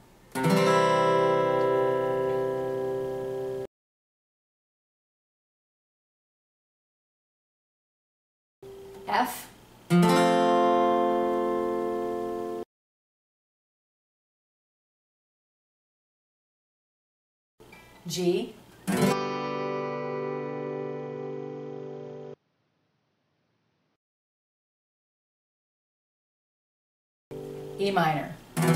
F. G. E minor.